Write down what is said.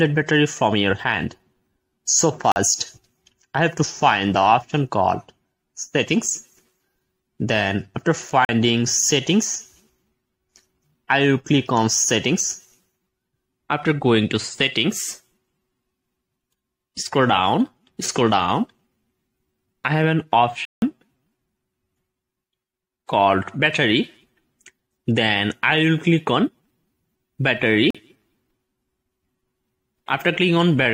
battery from your hand. So first, I have to find the option called settings. Then after finding settings, I will click on settings. After going to settings, scroll down, scroll down. I have an option called battery. Then I will click on battery after clicking on